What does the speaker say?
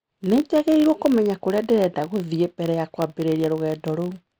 Nĩ njagĩrĩirũo kũmenya kũrĩa ndĩrenda gũthiĩ mbere ya kwambĩrĩria rũgendo rũu.